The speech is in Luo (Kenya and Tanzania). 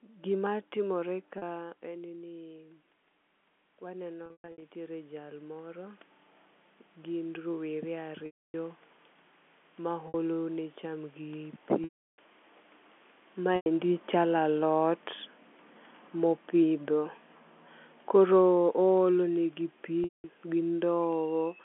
Gima timore ka en ni waneno ka nitiere jal moro gin rowere ariyo ma olo ne cham gi pi. Maendi chalo alot mopidho. Koro o olo negi pi gi ndow